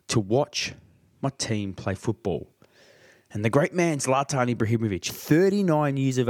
to watch my team play football. And the great man Zlatan Ibrahimovic, 39 years of